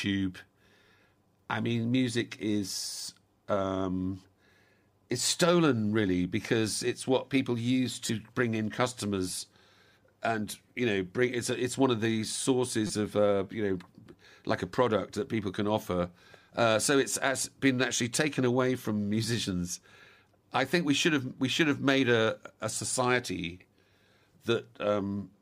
I mean, music is um, it's stolen really because it's what people use to bring in customers, and you know, bring it's a, it's one of the sources of uh, you know like a product that people can offer. Uh, so it's has been actually taken away from musicians. I think we should have we should have made a, a society that um,